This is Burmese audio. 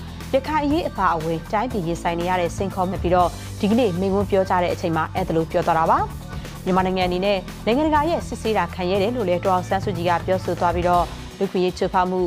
ရခိုင်အရေးအပါအဝင်တိုင်းပြည်ရင်ဆိုင်နေရတဲ့စိန်ခေါ်မှုက်ပြီးတော့ဒီကနေ့မိန့်ခွန်းပြောကြားတဲ့အချိန်မှာအဲ့ဒါလို့ပြောသွားတာပါ။မြန်မာနိုင်ငံအနေနဲ့နိုင်ငံတကာရဲ့စစ်ဆေးတာခံရတယ်လို့လည်းဒေါ်အောင်ဆန်းစုကြည်ကပြောဆိုသွားပြီးတော့လူခွင့်ရေးချုပ်ဖောက်မှု